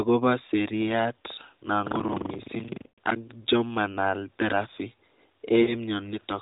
akopo seriat na korom missing ak jhormanal therapy mnyonitok